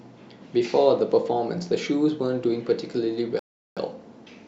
before the performance the shoes weren't doing particularly well